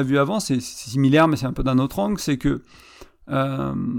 vu avant, c'est similaire, mais c'est un peu d'un autre angle, c'est que euh,